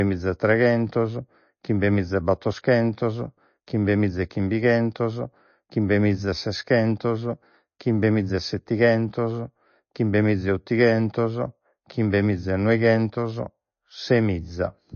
chimbemiza e treghentos chimbemiza e battoschentos chimbemiza e chimbighentos chimbemiza e seschentos chimbemiza e settighentos chimbemiza e ottighentos chimbemiza e noighentos semiza